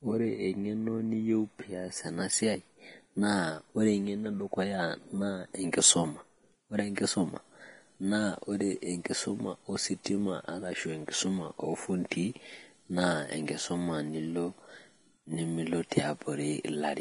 Ore eng'eno niyieu peias ena siai, na ore eng'eno edukuya naa, enkisuma. Ore enkisuma, naa ore enkisuma ositima arashu enkisuma ofundii, na enkisuma nimilo tiabori ilarin